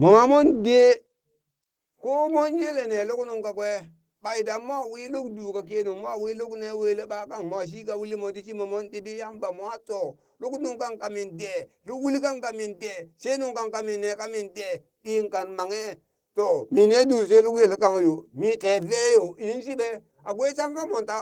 moma mon de ko mon yele ne luk nuŋ kakwe ɓa idan mo wi luk du ka kenung mo wi luk ne wele ɓa kang mo shi kauli moti shimo mon ɗiɓi Yamba mwa to, luk nungkan kamin de luk uli kang kamin de she nungkang kamin ne kamin de ɗi kan manghe to mine du she yelakangyo, mi teveyo, yinshiɓe akwai shangka monta